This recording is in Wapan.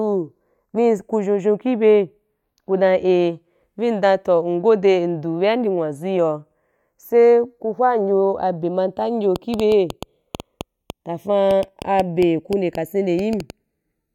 ru vii se ku vyou vyou ki byei ku dan aah vii ndan to ngode ndu bya indi nwazu yo, sai ku hwan yo abe manta yo ki byeí tafan abe ku nde ka sen nde yim